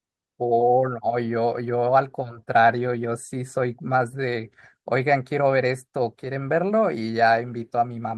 Oh, no, yo, yo al contrario, yo sí soy más de, oigan, quiero ver esto, ¿quieren verlo? Y ya invito a mi mamá